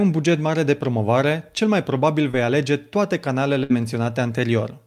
un buget mare de promovare, cel mai probabil vei alege toate canalele menționate anterior.